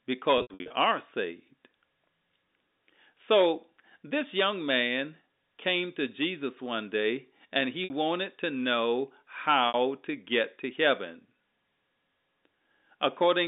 because we are saved. So, this young man came to Jesus one day and he wanted to know how to get to heaven. According